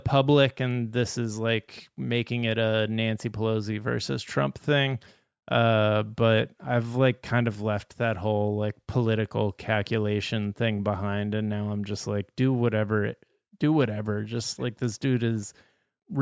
public, and this is like making it a Nancy Pelosi versus Trump thing. Uh, but I've like kind of left that whole like political calculation thing behind, and now I'm just like, do whatever, do whatever. Just like this dude is